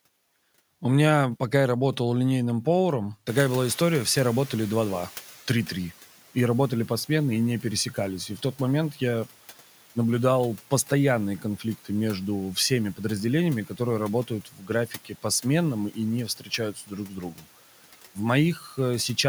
У меня, пока я работал линейным поваром, такая была история, все работали 2-2, 3-3. И работали по посменно, и не пересекались. И в тот момент я наблюдал постоянные конфликты между всеми подразделениями, которые работают в графике посменном и не встречаются друг с другом. В моих э, сейчас